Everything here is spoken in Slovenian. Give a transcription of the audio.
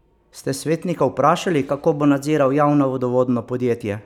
Ste svetnika vprašali, kako bo nadziral javno vodovodno podjetje?